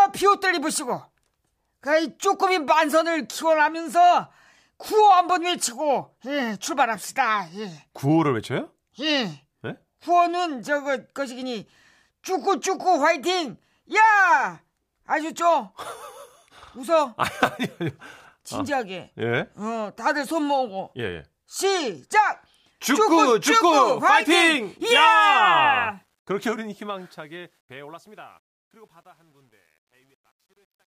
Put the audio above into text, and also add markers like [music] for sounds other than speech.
비옷들 입으시고 그이 쭈꾸미 만선을 키워나면서 구호 한번 외치고 예, 출발합시다. 예. 구호를 외쳐요? 예. 네? 구호는 저거 그, 거시기니 쭈꾸 쭈꾸 화이팅. 야 아셨죠? [laughs] 웃어. 아니, 아니, 아, 진지하게. 아, 예. 어 다들 손 모으고. 예 예. 시작. 쭈꾸 쭈꾸 화이팅 야! 그렇게 우리는 희망차게 배에 올랐습니다. 그리고 바다 한 군데 배 위에서 낚시를